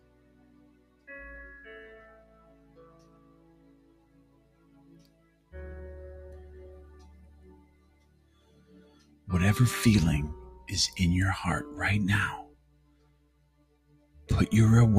Whatever feeling is in your heart right now, put your